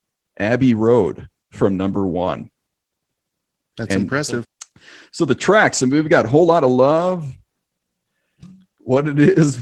Abbey Road from number one. That's and impressive. So the tracks, and we've got a whole lot of love, what it is,